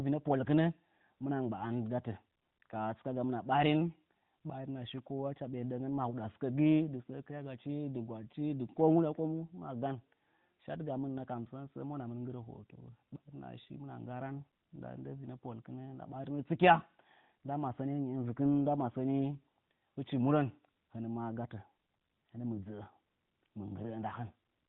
vinə polkɨnə hɨmɨna mgba'an gatə ka hə tsɨka gamɨna ɓarin. ɓarin shi ɓa ndangən mahuɗa sɨkə gɨi dɨ səə kɨrya gachi, dɨ gwaɗchi kamu hɨmɨna gan. Hɨmɨna shadɨsən səə mwanamɨn nggɨra fotowo. Hɨmɨna shi hɨmina ngganan nda ndɨ vinə polkɨnə, nda ɓarin, nda masəni ɨnzɨkɨnə mɨ tsɨkya, nda murənda ɨnzɨkinə, hɨn mə gatə hɨn mɨ dzəə onɨ nggɨrə fotowon